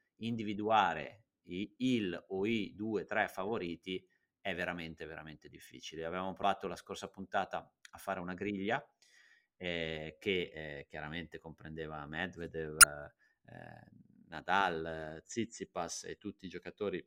individuare il o i due, tre favoriti è veramente, veramente difficile. Avevamo provato la scorsa puntata a fare una griglia eh, che eh, chiaramente comprendeva Medvedev, eh, Nadal, Zizipas e tutti i giocatori